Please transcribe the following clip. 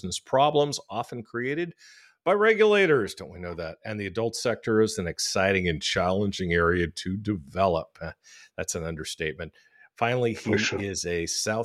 business problems, often created by regulators. Don't we know that? And the adult sector is an exciting and challenging area to develop. Uh, that's an understatement. Finally, he sure. is a South